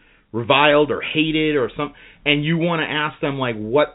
reviled or hated or some and you want to ask them like what